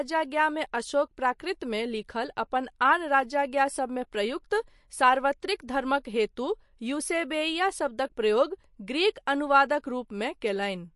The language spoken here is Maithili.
राजाज्ञामे अशोक प्राकृतमे लिखल अपन आन राजाज्ञासबमे प्रयुक्त 'सार्वत्रिक धर्मक' हेतु यूसेबेइया शब्दक प्रयोग ग्रीक अनुवादक रूपमे कयलनि।